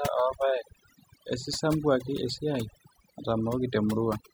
oorpaek osisampuake esiai natamooki temurrua